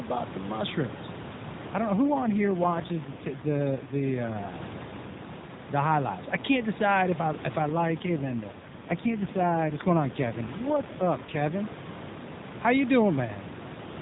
about the mushrooms. I don't know who on here watches the t- the the uh, the high lives. I can't decide if I if I like. Hey, Linda, I can't decide what's going on, Kevin. What's up, Kevin? How you doing, man?